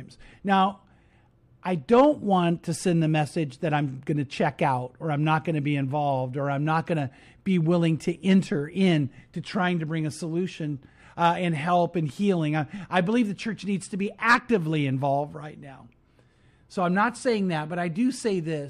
Now, I don't want to send the message that I'm going to check out or I'm not going to be involved or I'm not going to be willing to enter in to trying to bring a solution uh, and help and healing. I, I believe the church needs to be actively involved right now. So I'm not saying that, but I do say this